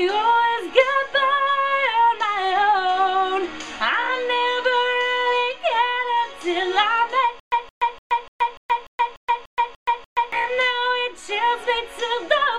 always get by on my own. I never really cared until I met And now it chills me to the